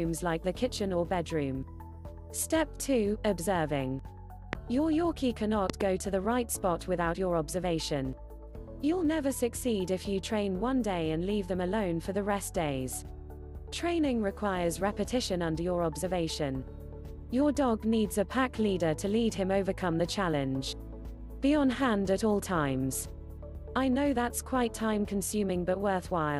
rooms like the kitchen or bedroom. Step 2 Observing. Your Yorkie cannot go to the right spot without your observation. You'll never succeed if you train one day and leave them alone for the rest days. Training requires repetition under your observation. Your dog needs a pack leader to lead him overcome the challenge. Be on hand at all times. I know that's quite time consuming but worthwhile.